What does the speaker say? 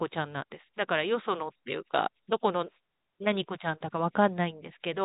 ちゃんなんです。だからよそのっていうか、どこの何子ちゃんだかわかんないんですけ